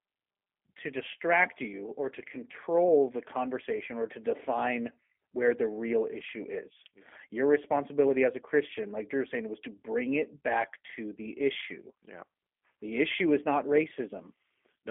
to distract you or to control the conversation or to define where the real issue is. Yeah. Your responsibility as a Christian, like Drew was saying, was to bring it back to the issue. Yeah. The issue is not racism.